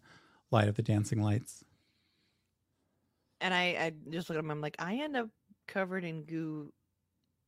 light of the dancing lights. And I, I just look at him. I'm like, I end up covered in goo